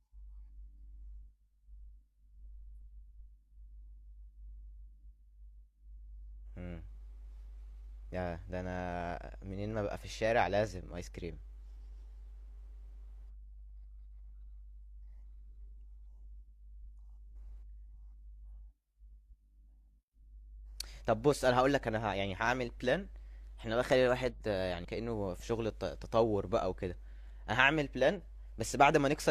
إمم. ده ده انا منين ما ببقى في الشارع لازم ايس كريم طب بص انا هقول لك انا ه... يعني هعمل بلان احنا بقى خلي الواحد آه، يعني كأنه في شغل الت- تطور بقى وكده انا هعمل بلان بس بعد ما نكسر